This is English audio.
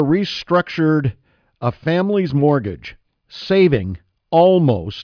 restructured a family's mortgage, saving almost